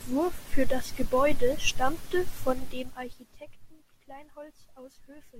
Entwurf für das Gebäude stammte von dem Architekten Kleinholz aus Hövel.